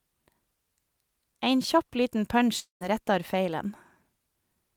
Ein kjapp liten punch-in rettar feilen.